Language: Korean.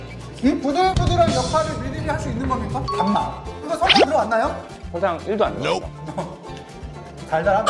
이 부들부들한 역할을 미리 미리할 수 있는 겁니까? 단맛. 이거 설탕 들어왔나요? 설탕 1도 안 넣어. 달달하다.